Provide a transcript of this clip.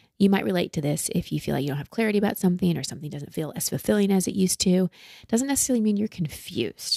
you might relate to this if you feel like you don't have clarity about something or something doesn't feel as fulfilling as it used to. Doesn't necessarily mean you're confused.